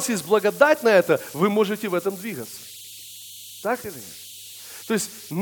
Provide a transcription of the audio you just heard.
есть благодать на это, вы можете в этом двигаться. Так или нет? То есть